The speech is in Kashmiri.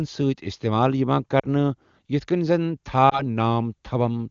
سۭتۍ استعمال یِوان کرنہٕ، یِتھ کٔنۍ زَن تھا، نام، تھوم